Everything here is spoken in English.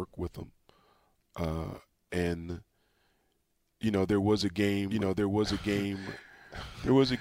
with them. Uh, and you know, there was a game. there was a